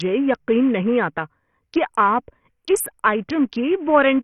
یقین نہیں آتا کہ آپ اس آئٹم کی وارنٹی